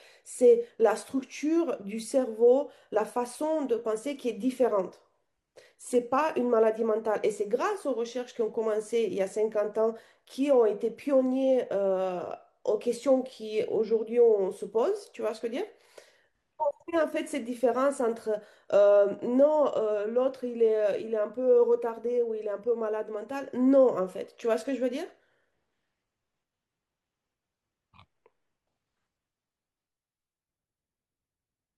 C'est la structure du cerveau, la façon de penser qui est différente. C'est pas une maladie mentale. Et c'est grâce aux recherches qui ont commencé il y a 50 ans, qui ont été pionniers euh, aux questions qui aujourd'hui on se pose, tu vois ce que je veux dire? Et en fait, cette différence entre euh, non, euh, l'autre il est, il est un peu retardé ou il est un peu malade mental, non, en fait, tu vois ce que je veux dire?